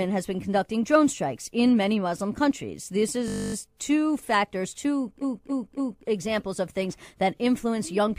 has been conducting drone strikes in many Muslim countries. This is two factors, two examples of things that influence young